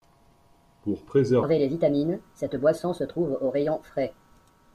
Pour préserver les vitamines, cette boisson se trouve au rayon frais.